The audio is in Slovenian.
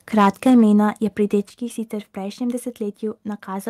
Kratka imena je pri dečkih sicer v prejšnjem desetletju nakazalo